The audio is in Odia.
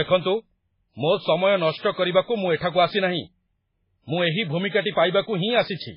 ଦେଖନ୍ତୁ, ମୋ ସମୟ ନଷ୍ଟ କରିବାକୁ ମୁଁ ଏଠାକୁ ଆସିନାହିଁ। ମୁଁ ଏହି ଭୂମିକାଟି ପାଇବାକୁ ହିଁ ଆସିଛି।